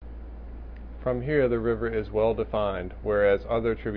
From here the river is well defined, whereas other